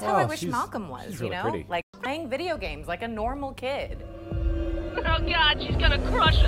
how oh, I wish Malcolm was, really you know? Pretty. Like playing video games like a normal kid. Oh god, she's gonna crush